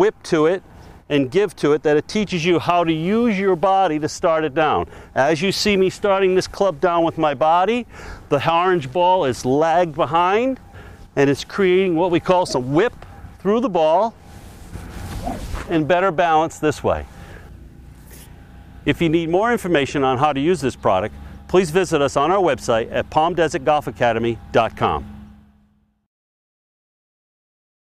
whip to it and give to it that it teaches you how to use your body to start it down. As you see me starting this club down with my body, the orange ball is lagged behind and it's creating what we call some whip through the ball and better balance this way. If you need more information on how to use this product, please visit us on our website at palmdesertgolfacademy.com.